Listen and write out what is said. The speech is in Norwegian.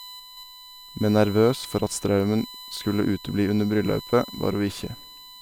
Men nervøs for at straumen skulle utebli under bryllaupet, var ho ikkje.